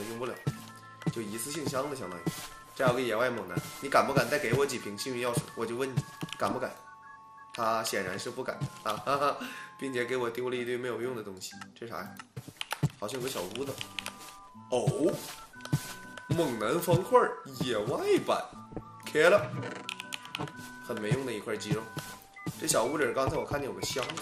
用不了，就一次性箱子相当于。还有个野外猛男，你敢不敢再给我几瓶幸运药水？我就问你敢不敢？他显然是不敢的啊，哈哈，并且给我丢了一堆没有用的东西，这啥呀？好像有个小屋子，哦，猛男方块野外版。开了，很没用的一块肌肉。这小屋里，刚才我看见有个箱子，